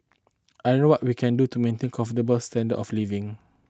I don't know what we can do to maintain comfortable standard of living